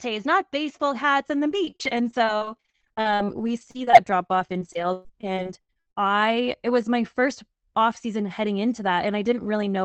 not baseball hats and the beach. And so um, we see that drop off in sales. And I, it was my first off season heading into that, and I didn't really know